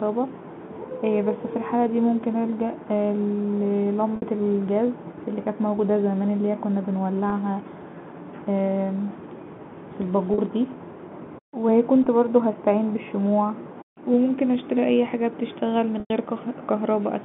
كهربا بس في الحالة دي ممكن ألجأ للمبة الجاز اللي كانت موجودة زمان اللي هي كنا بنولعها في الباجور دي وكنت برضه هستعين بالشموع وممكن اشتري اي حاجة بتشتغل من غير كه- كهربا